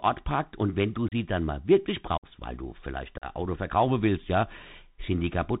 Ort parkt und wenn du sie dann mal wirklich brauchst, weil du vielleicht da Auto verkaufen willst, ja, sind die kaputt.